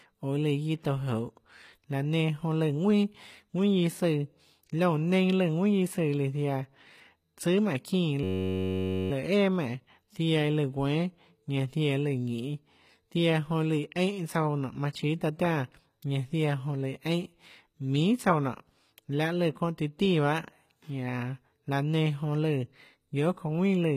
oå iâ lùã guiâ touã juhå laã nenã jonã lùã ðuinà ðuinà guiâ søã liónã neinâ lùã ðuinà guiâ søã iã lùã ziaã tsùà jmánhå çínã lùã eà menè ziaã iã lùã guénâ ziaã iã lùã ñinê ziaã jonã lùã eínhã tsouã manã chíâ taã tiánã ñanã ziaã jonã lùã eínhã minhà tsouã nonê láhã lùã çounã tiã tíã bahâ laå laã nenã lùã guiohà çounã ðuinà lùã